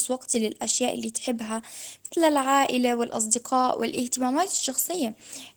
وقت للأشياء اللي تحبها، للعائلة والأصدقاء، والأهتمامات الشخصية،